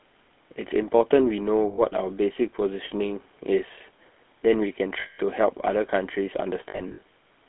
it's important we know what our basic positioning is then we can try to help other countries understand